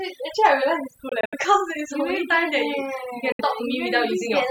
actually actually I realise is good leh because it's the only time that you you can talk to me without using your